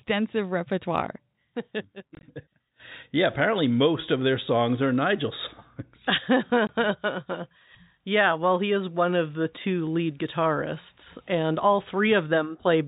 Extensive repertoire. yeah, apparently most of their songs are Nigel songs. yeah, well, he is one of the two lead guitarists, and all three of them play